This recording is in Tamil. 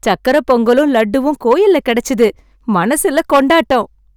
சக்கரைப் பொங்கலும் லட்டுவும் கோயில்ல கிடைச்சுது. மனசுல கொண்டாட்டம்